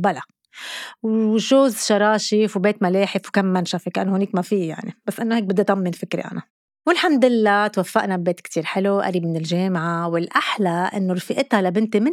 بلا وجوز شراشف وبيت ملاحف وكم منشفة كأنه هونيك ما في يعني بس إنه هيك بدي أطمن فكري أنا والحمد لله توفقنا ببيت كتير حلو قريب من الجامعة والأحلى إنه رفيقتها لبنتي من